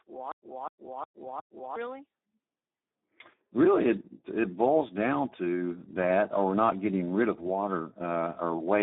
water? really? Really, it it boils down to that, or not getting rid of water uh, or waste